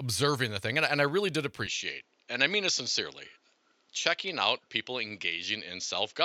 observing the thing, and, and I really did appreciate and I mean it sincerely, checking out people engaging in self